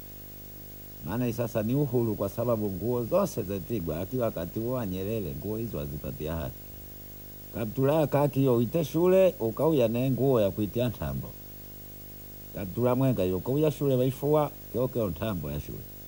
màna isasa ni uhuru kwa sababu nguo zote watigwa wakati huo wa Nyerere nguo hiyo wazipatia kabtura hiyo ya kaki utoe shule ukahuya nguo yakuitiashambo kabtura mwenga ukahuye while waifua